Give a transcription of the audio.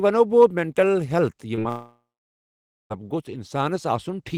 وَنہو بہٕ mental health یہِ گوژھ اِنسان آسُن